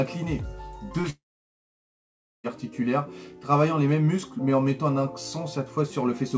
incliné. Deuxième polyarticulaire, travaillant les mêmes muscles mais en mettant un accent cette fois sur le faisceau